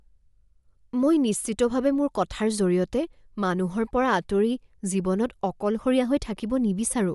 মই নিশ্চিতভাৱে মোৰ কথাৰ জৰিয়তে মানুহৰ পৰা আঁতৰি জীৱনত অকলশৰীয়া হৈ থাকিব নিবিচাৰোঁ।